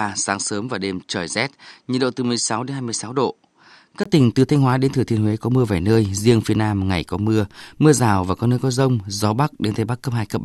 3, sáng sớm và đêm trời rét, nhiệt độ từ 16 đến 26 độ. Các tỉnh từ Thanh Hóa đến Thừa Thiên Huế có mưa vài nơi, riêng phía Nam ngày có mưa, mưa rào và có nơi có rông, gió Bắc đến Tây Bắc cấp 2, cấp